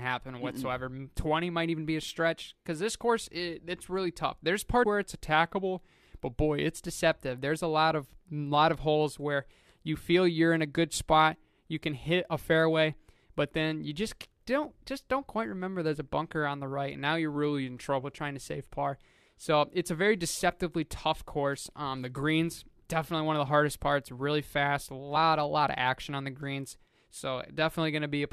happen whatsoever. Mm-mm. 20 might even be a stretch cuz this course it, it's really tough. There's parts where it's attackable but boy, it's deceptive. There's a lot of lot of holes where you feel you're in a good spot, you can hit a fairway, but then you just don't just don't quite remember there's a bunker on the right, and now you're really in trouble trying to save par. So it's a very deceptively tough course. Um, the greens definitely one of the hardest parts. Really fast, a lot a lot of action on the greens. So definitely going to be a